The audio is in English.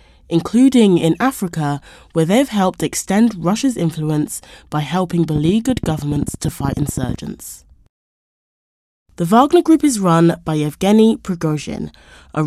including in Africa, where they've helped extend Russia's influence by helping beleaguered governments to fight insurgents. The Wagner Group is run by Yevgeny Prigozhin, a